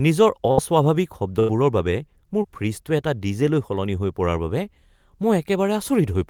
নিজৰ অস্বাভাৱিক শব্দবোৰৰ বাবে মোৰ ফ্ৰিজটোৱে এটা ডিজে-লৈ সলনি হৈ পৰাৰ বাবে মই একেবাৰে আচৰিত হৈ